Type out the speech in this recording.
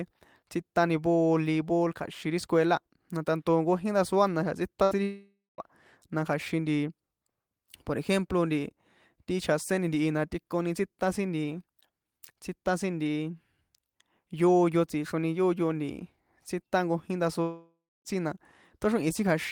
tsítani bolibol kja̱xin ri escuela a na tanto jnkojin ndasoa na tsítan sin ri a na kja̱xin nti por ejemplo nti chjaséni ntihi na tꞌikoni tsítan sin nti tsítan sin nti yóyo tsixroni yóyo tsítan nkojin ndasoa na tóxrihi̱n sin kja̱xin